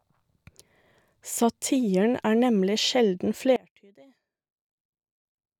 Satiren er nemlig sjelden flertydig.